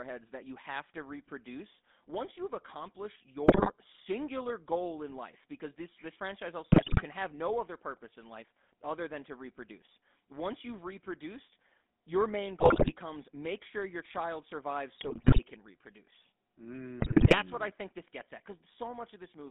heads that you have to reproduce. Once you have accomplished your singular goal in life, because this this franchise also says you can have no other purpose in life other than to reproduce. Once you've reproduced, your main goal becomes make sure your child survives so they can reproduce. Mm. That's what I think this gets at because so much of this movie